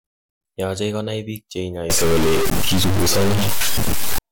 Yoche konai bik cheinyose kole kichukusoni